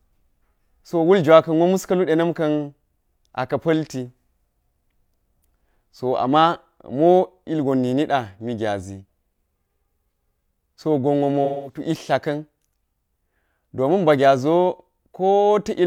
sowul jiwa kanwo mus ka̱lu ɗena̱m kan aka̱ palti so amma mo ilgon niniɗa mi gyazi. So gonmo mow ish dlaka̱n domi ba gyaziwo kota